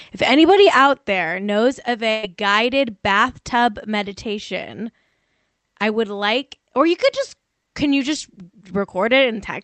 If anybody out there knows of a guided bathtub meditation, I would like, or you could just, can you just record it and text